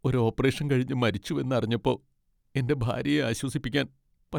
ഒരു ഓപ്പറേഷൻ കഴിഞ്ഞ് മരിച്ചുവെന്ന് അറിഞ്ഞപ്പോ എന്റെ ഭാര്യയെ ആശ്വസിപ്പിക്കാൻ